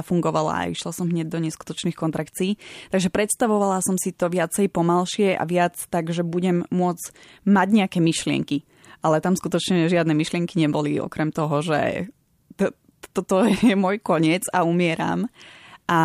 zafungovala a išla som hneď do neskutočných kontrakcií. Takže predstavovala som si to viacej pomalšie a viac tak, že budem môcť mať nejaké myšlienky. Ale tam skutočne žiadne myšlienky neboli, okrem toho, že toto je môj koniec a umieram. A